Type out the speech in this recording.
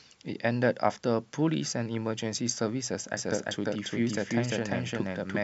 IT ended after Police and emergency services acted to defuse the tension and took the man